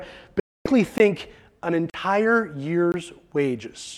Basically, think an entire year's wages